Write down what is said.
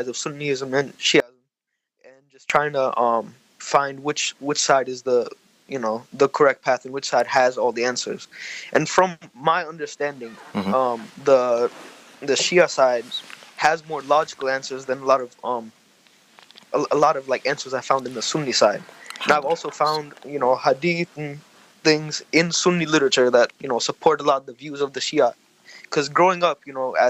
of Sunniism and Shiism, and just trying to um, find which which side is the you know the correct path and which side has all the answers. And from my understanding, mm-hmm. um, the the Shia side has more logical answers than a lot of um, a, a lot of like answers I found in the Sunni side. And I've also found you know hadith and things in Sunni literature that you know support a lot the views of the Shia. Because growing up, you know, as